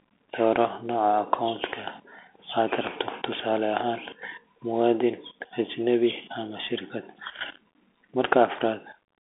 dooro nooca akoonka aad rabto, tusaale ahaan muwaadin, ajnabi ama shirkad. Marka afraad,